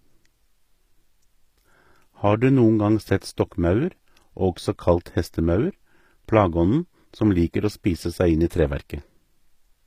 Har du noen gang sett stokkmaur, også kalt hestemaur, plageånden som liker å spise seg inn i treverket?